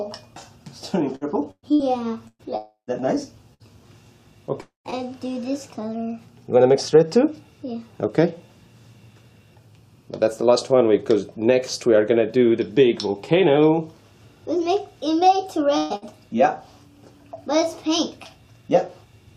It's turning purple? Yeah. Look. that nice? Okay. And do this color. You want to mix red too? Yeah. Okay. That's the last one because next we are going to do the big volcano. It makes it makes red. Yeah. But it's pink. Yeah.